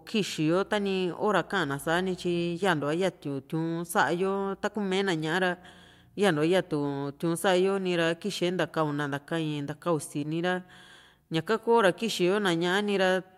kokixi yo tani hora ka´na sanityi iyantua yatu tiu´n saayo ta kumee na ñá´a ra yantua yatu tiun sa´yo nira kixe nta ka una nta ka íín ka usi ni ra ñaka kuu hora kixi yo na ñá´a nira